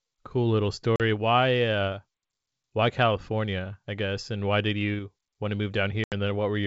cool little story. Why, uh, why California? I guess, and why did you want to move down here? And then, what were